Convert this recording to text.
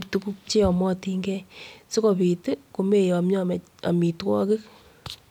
tukuk cheyomotingee sikopit tii komeyomyome omitwokik.